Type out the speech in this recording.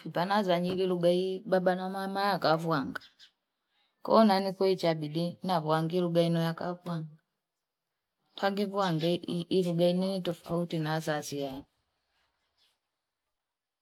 fipa. Nazari nililuga i baba na mama ya kavwanga. Kuna ni kwecha bidi na vwangi luga ina ya kavwanga. Kwa givwanga i luga ini tofauti na zazi wangu.